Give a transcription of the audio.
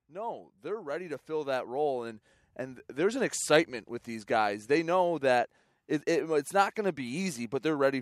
no, they're ready to fill that role. And, and there's an excitement with these guys. They know that it, it, it's not going to be easy, but they're ready